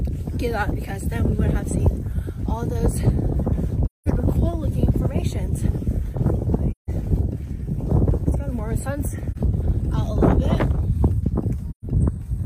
give up because then we would have seen all those weird, cool looking and behind